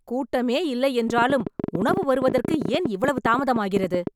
கூட்டமே இல்லை என்றாலும் உணவு வருவதற்கு ஏன் இவ்வளவு தாமதம் ஆகிறது